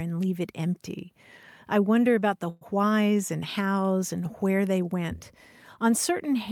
and leave it empty. I wonder about the whys and hows and where they went. On certain